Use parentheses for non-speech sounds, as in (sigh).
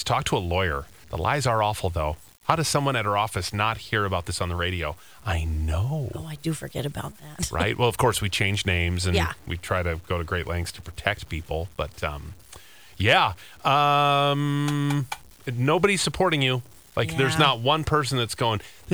Talk to a lawyer. The lies are awful, though. How does someone at her office not hear about this on the radio? I know. Oh, I do forget about that. (laughs) right. Well, of course, we change names and yeah. we try to go to great lengths to protect people. But um, yeah, um, nobody's supporting you. Like, yeah. there's not one person that's going,